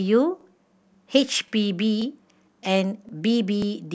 U H P B and B B D